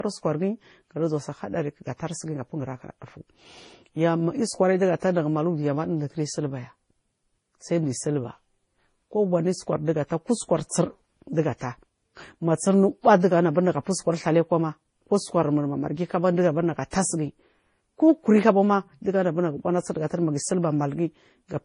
usu kwargin gara zamsi hadari gatar sugin ya isukwar diga tu nagu mida ivuya ban dundu kira siilbu ya san du’a silba kowani usukwar digu ata buwa digu anuur na gubu usu kwar usale akwa ko usukwar ma margi diga anubur nagu ata sugin ko ukuri kubanmudi gu annu bur nagu ata magu silba malgin